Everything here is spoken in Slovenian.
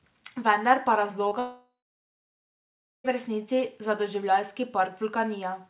Vendar pa razloga resnici za doživljajski park Vulkanija.